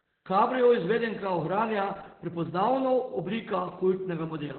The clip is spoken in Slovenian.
Kabrio izvedenka ohranja prepoznavno oblika kultnega modela.